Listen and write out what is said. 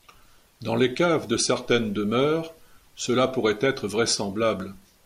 Dans les caves de certaines demeures, cela pourrait être vraisemblable.